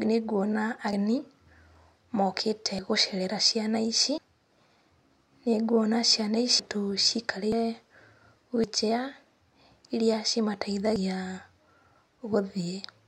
nĩnguona ageni mokĩte gũcerera ciana ici. Nĩnguona ciana ici ithatũ cikarĩire wheel chair iria cimateithagia gũthiĩ.